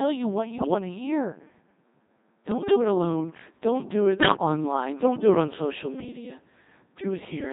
you what you want to hear. Don't do it alone. Don't do it online. Don't do it on social media. Do it here